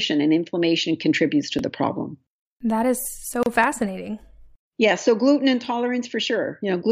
and inflammation contributes to the problem. That is so fascinating. Yeah, so gluten intolerance for sure. You know,